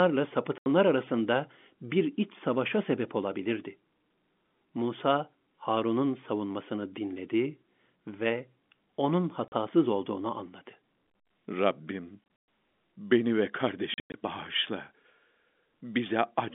sapıtanlar arasında bir iç savaşa sebep olabilirdi. Musa, Harun'un savunmasını dinledi ve onun hatasız olduğunu anladı. Rabbim, beni ve kardeşimi bağışla. Bize